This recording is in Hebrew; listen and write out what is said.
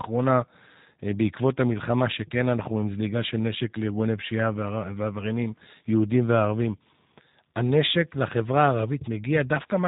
האחרונה, אה, בעקבות המלחמה, שכן אנחנו עם זליגה של נשק לארגוני פשיעה ועבריינים, יהודים וערבים. הנשק לחברה הערבית מגיע דווקא